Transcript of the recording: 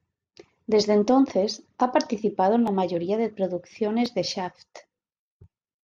Desde entonces, ha participado en la mayoría de producciones de Shaft.